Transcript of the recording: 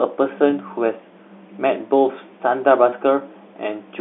a person who has met both Santha Bhaskar and